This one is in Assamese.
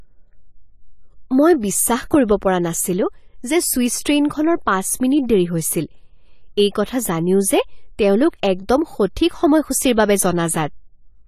মই বিশ্বাস কৰিব পৰা নাছিলো যে চুইছ ট্ৰেইনখনৰ পাঁচ মিনিট দেৰি হৈছিল এই কথা জানিও যে তেওঁলোক একদম সঠিক সময়সূচীৰ বাবে জনাজাত।